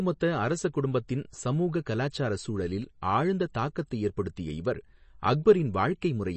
ஒட்டுமொத்த அரச குடும்பத்தின் சமூக கலாச்சார சூழலில் ஆழ்ந்த தாக்கத்தை ஏற்படுத்திய இவர் அக்பரின் வாழ்க்கை முறையை